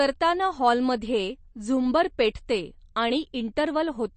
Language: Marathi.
करताना हॉलमध्ये झुंबर पेटते आणि इंटरवल होतो.